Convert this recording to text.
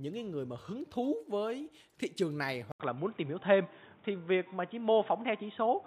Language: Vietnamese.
những cái người mà hứng thú với thị trường này hoặc là muốn tìm hiểu thêm thì việc mà chỉ mô phỏng theo chỉ số